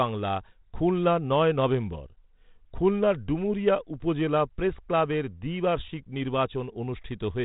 বাংলা, খুলনা নয় নভেম্বর, খুলনার ডুমুরিয়া উপজেলা প্রেস ক্লাবের দ্বি বার্ষিক নির্বাচন অনুষ্ঠিত